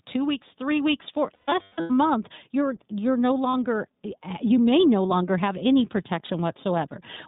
two weeks, three weeks, four less than a month. You're you're no longer you may no longer have any protection whatsoever.